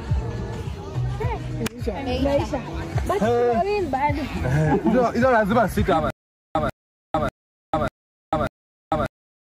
Maisha. Basi tunawind bado. Hizo hizo lazima sita ama Like.